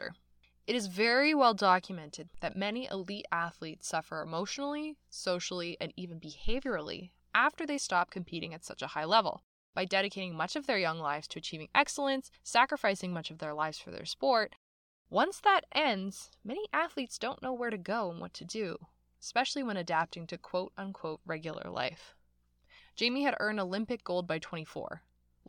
It is very well documented that many elite athletes suffer emotionally, socially, and even behaviorally after they stop competing at such a high level. By dedicating much of their young lives to achieving excellence, sacrificing much of their lives for their sport, once that ends, many athletes don't know where to go and what to do, especially when adapting to quote unquote regular life. Jamie had earned Olympic gold by 24.